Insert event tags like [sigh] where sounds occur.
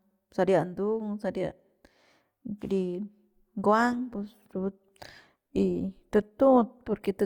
saria ndung saria [noise] kari nguang pus rapu y tutut porque